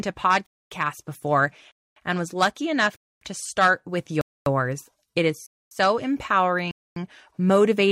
to podcasts before and was lucky enough to start with yours. It is so empowering, motivating,